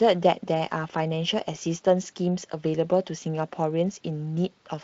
added that there are financial assistance schemes available to Singaporeans in need of